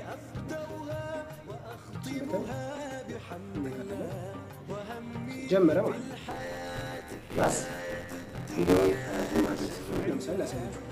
ጀመረ ማለት ነው። ፕላስ ቪዲዮውን ዝም ማድረግ ስትፈልጉ ለምሳሌ ላሳያችሁ።